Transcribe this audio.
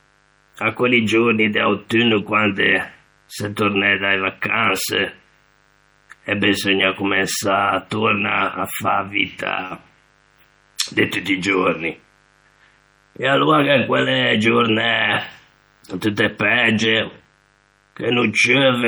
à quelli giorni de autunno quande s'é tornæ da-e vacanse e beseugna comensâ torna à fâ a vitta de tutti i giorni, e aloa gh'é quelle giornæ tutte pægie che no ceuve